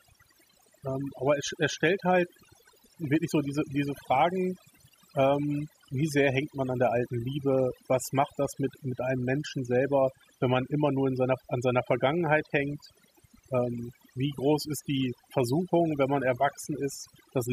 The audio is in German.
Ähm, aber es, es stellt halt wirklich so diese, diese Fragen, ähm, wie sehr hängt man an der alten Liebe? Was macht das mit, mit einem Menschen selber, wenn man immer nur in seiner, an seiner Vergangenheit hängt? Ähm, wie groß ist die Versuchung, wenn man erwachsen ist, das